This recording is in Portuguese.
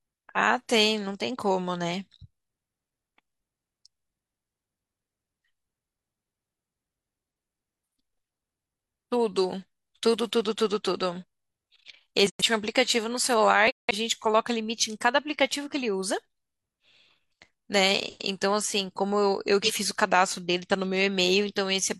Ah, tem, não tem como, né? Tudo, tudo, tudo, tudo, tudo. Existe um aplicativo no celular que a gente coloca limite em cada aplicativo que ele usa. né? Então, assim, como eu, eu que fiz o cadastro dele, tá no meu e-mail, então esse